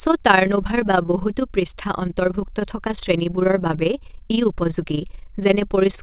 turnover বা বহুতো পৃষ্ঠা অন্তৰ্ভুক্ত থকা শ্ৰেণীবোৰৰ বাবে ই উপযোগী, যেনে পৰিষ্কাৰ